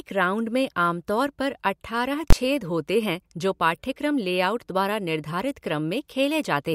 'round' में आमतौर पर अट्ठारह छेद होते हैं जो पाठ्यक्रम लेआउट द्वारा निर्धारित क्रम में खेले जाते